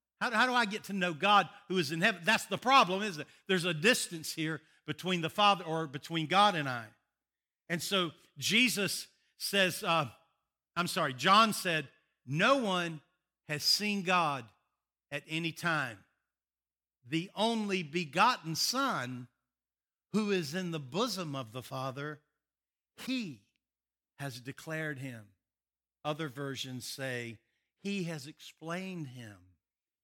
How, how do I get to know God who is in heaven? That's the problem, isn't it? There's a distance here between the Father or between God and I. And so Jesus says, uh, I'm sorry, John said, No one has seen God at any time. The only begotten Son who is in the bosom of the Father, he has declared him. Other versions say, He has explained him,